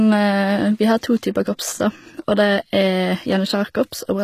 Men vi har to typer korps, da, og det er janitsjarkorps og